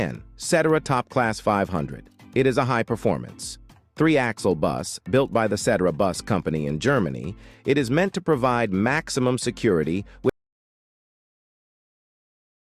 10, Cetera Top Class 500. It is a high performance three-axle bus built by the Cetera Bus Company in Germany, it is meant to provide maximum security with